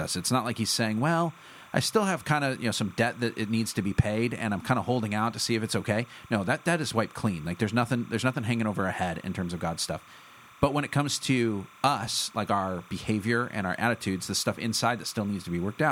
us. It's not like he's saying, "Well, I still have kind of, you know, some debt that it needs to be paid and I'm kind of holding out to see if it's okay." No, that debt is wiped clean. Like there's nothing there's nothing hanging over our head in terms of God's stuff. But when it comes to us, like our behavior and our attitudes, the stuff inside that still needs to be worked out,